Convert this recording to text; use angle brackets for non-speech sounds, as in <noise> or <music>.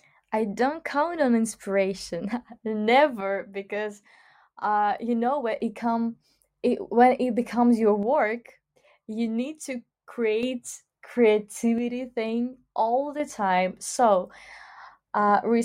I don't count on inspiration, <laughs> never, because uh, you know when it come, it, when it becomes your work, you need to create creativity thing all the time. So uh,